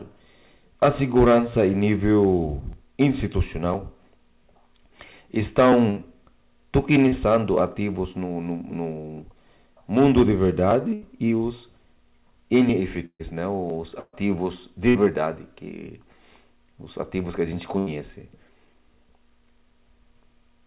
a segurança em nível institucional, estão tokenizando ativos no, no, no mundo de verdade e os NFTs, né? os ativos de verdade, que os ativos que a gente conhece.